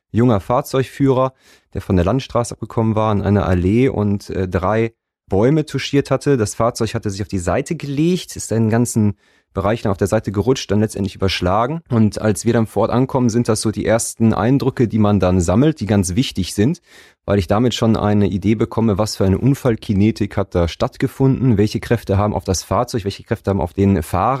junger Fahrzeugführer, der von der Landstraße abgekommen war, in einer Allee und äh, drei Bäume touchiert hatte. Das Fahrzeug hatte sich auf die Seite gelegt, ist den ganzen Bereich dann auf der Seite gerutscht, dann letztendlich überschlagen. Und als wir dann vor Ort ankommen, sind das so die ersten Eindrücke, die man dann sammelt, die ganz wichtig sind, weil ich damit schon eine Idee bekomme, was für eine Unfallkinetik hat da stattgefunden, welche Kräfte haben auf das Fahrzeug, welche Kräfte haben auf den Fahrer,